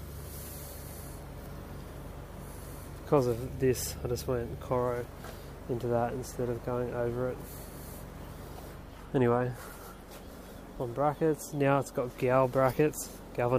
Because of this, I just went Coro into that instead of going over it. Anyway, on brackets, now it's got gal brackets,